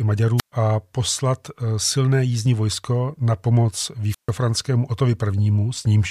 Maďarů a poslat silné jízdní vojsko na pomoc východofranskému Otovi I., s nímž